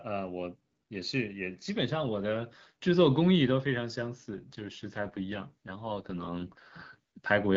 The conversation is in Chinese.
呃，我也是，也基本上我的制作工艺都非常相似，就是食材不一样，然后可能排骨